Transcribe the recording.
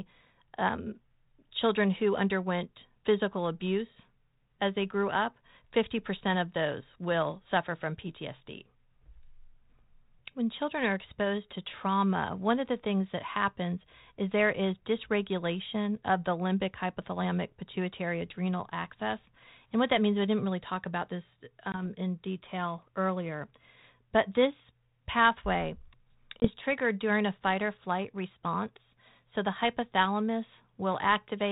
um, children who underwent physical abuse as they grew up, 50% of those will suffer from PTSD when children are exposed to trauma, one of the things that happens is there is dysregulation of the limbic hypothalamic pituitary adrenal axis. And what that means, we didn't really talk about this um, in detail earlier, but this pathway is triggered during a fight or flight response. So the hypothalamus will activate